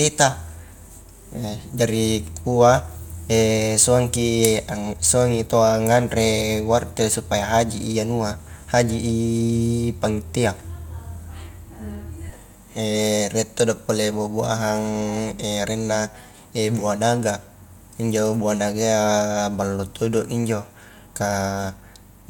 pangitteta jari kua suangki suangi taua nganre wartel supaya haji i anua haji i pangittea rie todo pole buah-buahan arenna buah naga, injo buah naga ia ballo todo injo kah